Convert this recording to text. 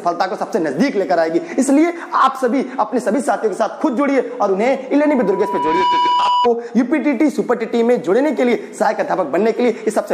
सफलता को सबसे नजदीक लेकर आएगी इसलिए आप सभी अपने सभी साथियों के साथ खुद जुड़िए और उन्हें इलेनी भी दुर्गेश पर जोड़िए क्योंकि आपको यूपीटीटी सुपर टीटी में जुड़ने के लिए सहायक अध्यापक बनने के लिए ये सबसे